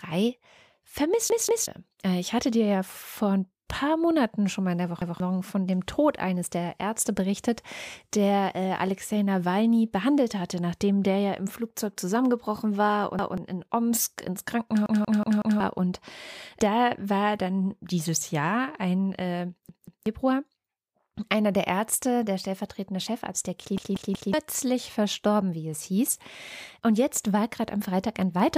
3 vermisst wurde. Äh, ich hatte dir ja vor ein paar Monaten schon mal in der Wochendämmerung von dem Tod eines der Ärzte berichtet, der äh, Alexei Nawalny behandelt hatte, nachdem der ja im Flugzeug zusammengebrochen war und dann in Omsk ins Krankenhaus gekommen war. Und da war dann dieses Jahr ein, äh, also im Februar, einer der Ärzte, der stellvertretende Chefarzt der Klinik, plötzlich verstorben, wie es hieß. Und jetzt war gerade am Freitag ein